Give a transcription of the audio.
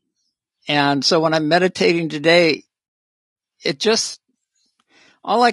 And so when I'm meditating today, it just, all I